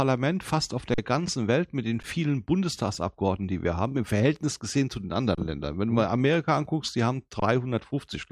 Parlament fast auf der ganzen Welt mit den vielen Bundestagsabgeordneten, die wir haben, im Verhältnis gesehen zu den anderen Ländern. Wenn du mal Amerika anguckst, die haben 350,